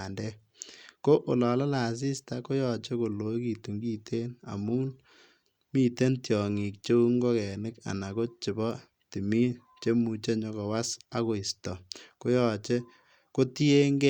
kobandeek, ko olon lole asista koyoche koloekitun kiten amun miten tiongik cheu inkogenik anan kochebo timin chemuje nyokowas ak koisto koyoche kotiengee